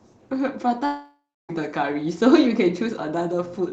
prata with the Curry so you can choose another food